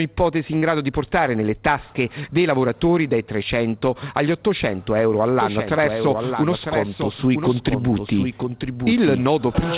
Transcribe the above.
ipotesi in grado di portare nelle tasche dei lavoratori dai 300 agli 800 euro all'anno attraverso uno sconto sui contributi. Il nodo principale